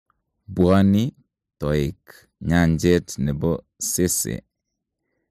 Bwanii toik nyanjet ne bo Ssese